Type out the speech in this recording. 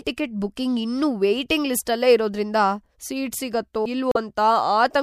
ticket booking ಇನ್ನೂ waiting ಲಿಸ್ಟಲ್ಲೇ ಇರೋದ್ರಿಂದ ಸೀಟ್‌ ಸಿಗತ್ತೋ ಇಲ್ವೋ ಅಂತ ಆತಂಕ